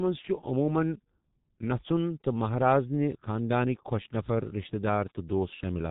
منٛز چھِ عموٗمَن نژھُن تہٕ مہراز نہِ خانٛدانٕکۍ خۄش نفَر، رشتہٕ دار تہٕ دوس شٲمِل